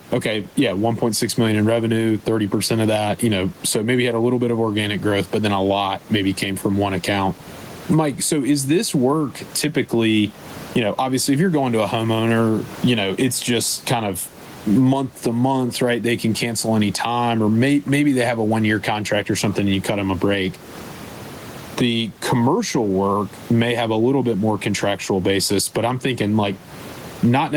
okay, yeah, one point six million in revenue, thirty percent of that, you know, so maybe had a little bit of organic growth, but then a lot maybe came from one account Mike, so is this work typically, you know, obviously if you're going to a homeowner, you know, it's just kind of month to month, right? They can cancel any time or may, maybe they have a one year contract or something and you cut them a break. The commercial work may have a little bit more contractual basis, but I'm thinking like not